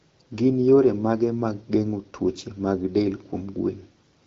Gin yore mage mag geng'o tuoche mag del kuom gwen?